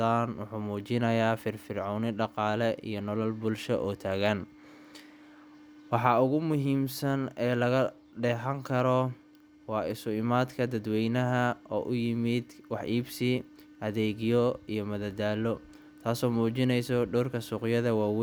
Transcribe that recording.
wuxuu muujinayaa firfircooni dhaqaale iyo nolol bulsho oo taagan. Waxa ugu muhiimsan ee laga dheehan karo waa isu imaadka dadweynaha oo u yimid wax iibsi, adeegyo, iyo madadaalo, taasoo muujinaysa doorka suuqyada waaweyn